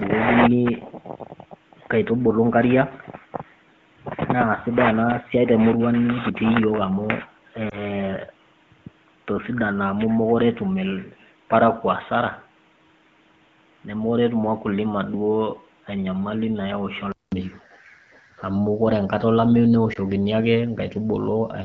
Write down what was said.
nabukokini inkatubulu inkariak naa sidai ena siai temurua nikitii iyiook netosidana amu mekure etum ilparakuo hasara nemekure etum wakulima duoo enyamali nayau olameyu amu ore enkata olameyu neoshokini ake inkaitubulu